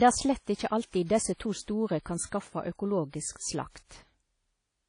det er slett ikkje alltid desse to store kan skaffa økologisk slakt.